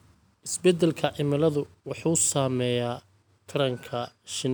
Isbeddelka cimiladu wuxuu saameeyaa taranka shinnida.